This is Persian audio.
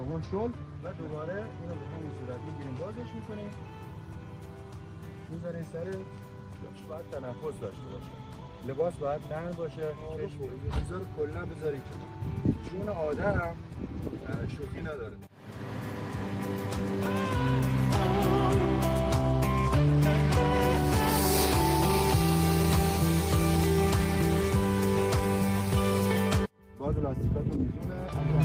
شل و دوباره اینو به همین صورت میگیریم بازش میکنیم میذاریم سر باید تنفس داشته باشه لباس باید نرم باشه چشم بذار کلا بذاری چون آدم شوخی نداره باد لاستیکاتو میزونه